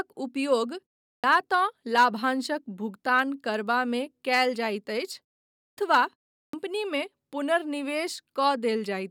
उपयोग या तँ लाभांशक भुगतान करबामे कयल जाइत अछि अथवा कंपनीमे पुनर्निवेश कऽ देल जाइत